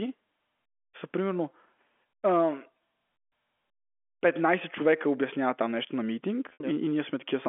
са примерно а, 15 човека обясняват там нещо на митинг да. и, и ние сме такива,